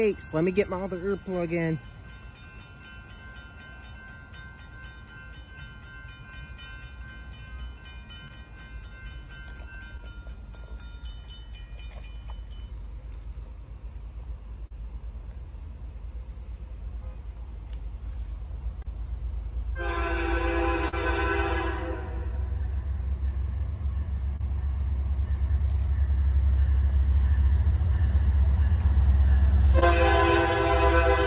gates. Let me get my other earplug in.